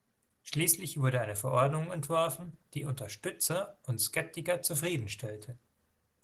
Schließlich wurde eine Verordnung entworfen, die Unterstützer und Skeptiker zufrieden stellte.